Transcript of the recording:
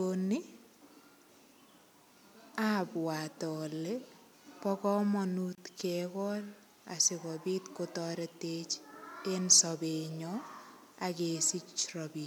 abwat ale bokamanut kegol asigopit kotoretech en sobenyo ak kesich